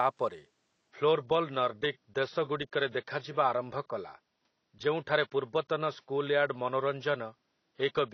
ତା'ପରେ, floorball Nordic ଦେଶଗୁଡ଼ିକରେ ଦେଖାଯିବା ଆରମ୍ଭ କଲା, ଯେଉଁଠାରେ ପୂର୍ବତନ ସ୍କୁଲୟାର୍ଡ ମନୋରଞ୍ଜନ ଏକ